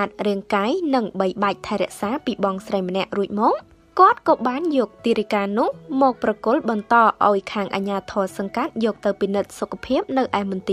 ាតរាងកាយនិងបីបាច់ថែរក្សាពីបងស្រីម្នាក់រួចមកគាត់ក៏បានយកទីរិកានោះមកប្រគល់បន្តឲ្យខាងអាជ្ញាធរសង្កាត់យកទៅពិនិត្យសុខភាពនៅឯមន្ទី